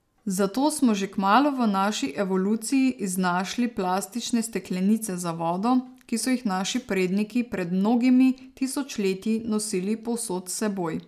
Zato smo že kmalu v naši evoluciji iznašli plastične steklenice za vodo, ki so jih naši predniki pred mnogimi tisočletji nosili povsod s seboj.